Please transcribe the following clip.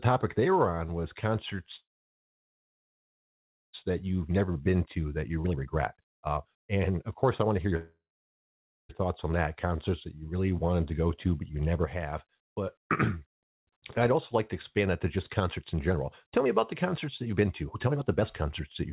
topic they were on was concerts that you've never been to that you really regret. Uh, and of course, I want to hear your thoughts on that concerts that you really wanted to go to, but you never have. But I'd also like to expand that to just concerts in general. Tell me about the concerts that you've been to. Tell me about the best concerts that you've